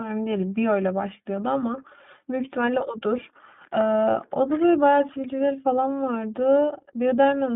emin değilim. Biyo ile başlıyordu ama büyük ihtimalle odur. Ee, o da böyle bayağı sivilceleri falan vardı. Biyodermanın